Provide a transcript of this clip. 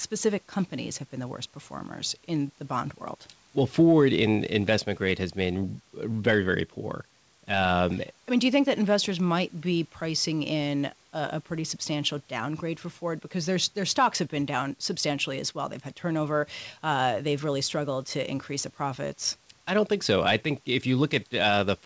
specific companies have been the worst performers in the bond world? Well, Ford in investment grade has been very, very poor. Um, I mean, do you think that investors might be pricing in a, a, pretty substantial downgrade for Ford because their their stocks have been down substantially as well? They've had turnover. Uh, they've really struggled to increase the profits. I don't think so. I think if you look at uh, the